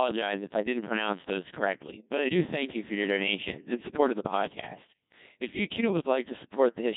apologize if I didn't pronounce those correctly, but I do thank you for your donations in support of the podcast. If you too would like to support the